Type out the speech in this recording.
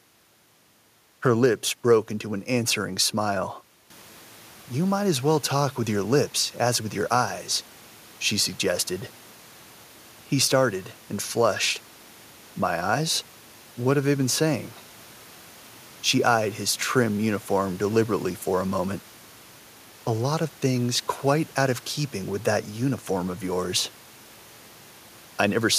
Her lips broke into an answering smile. You might as well talk with your lips as with your eyes, she suggested. He started and flushed. My eyes? What have they been saying? She eyed his trim uniform deliberately for a moment a lot of things quite out of keeping with that uniform of yours. I never